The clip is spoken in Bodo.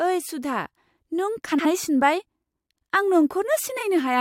ओइ सुधा, नों खानाय सिनबाय! आं नोंखौनो सिनायनो